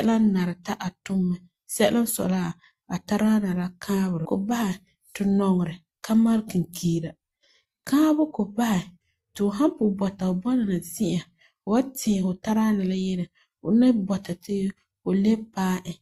n nari ti a tuum sɛla n sɔi la a ta daana la kãberi basɛ ti nɔŋerɛ ka malum kiira, kãbegɔ basɛ ti fu san pugum bɔta fu bɔna zi'a, fu wan tiɛ fu ta daana la yele fu na bɔta ti fu lebe paɛ e.